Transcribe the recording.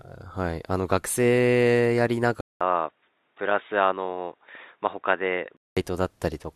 はい、あの学生やりながら、プラスあの、まあ、他でバイトだったりと